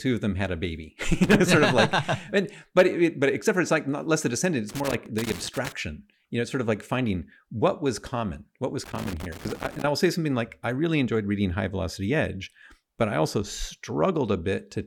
two of them had a baby. you know, sort of like, and, but it, but except for it's like not less the descendant, it's more like the abstraction. You know, it's sort of like finding what was common, what was common here. Because and I will say something like, I really enjoyed reading High Velocity Edge, but I also struggled a bit to